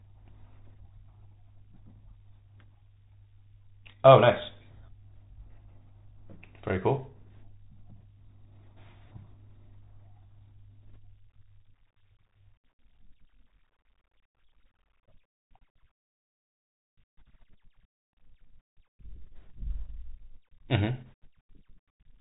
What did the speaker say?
oh, nice, very cool. Mm-hmm.